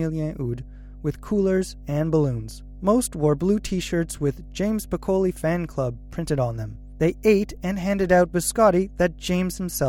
Camillien Houde with coolers and balloons. Most wore blue t shirts with James Piccoli Fan Club printed on them. They ate and handed out biscotti that James himself